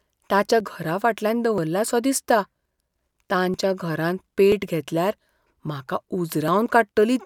तांच्या घराफाटल्यान दवरलासो दिसता. तांच्या घरान पेट घेतल्यार म्हाका उजरावन काडटलीं